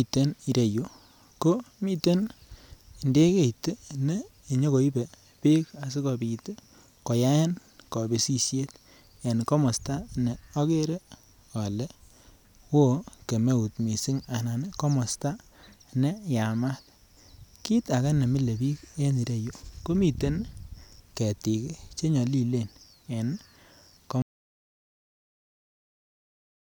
ireyu ko miten ndegeit ne nyokoibe beek asikobit koyaen kobisisiet en komosta ne okere ole woo kemeut missing anan komosta ne yamat. Kit age nemile biik en ireyu ko miten ketik ih chenyolilen en